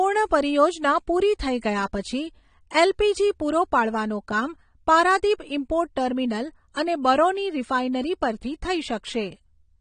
પરિયોજના પૂરી થઈ ગયા પછી, એલપીજી પૂરો પાડવાનું કામ પારાદીપ ઇમ્પોર્ટ ટર્મિનલ અને બરૌની રિફાઇનરી પરથી શઈ શકશે.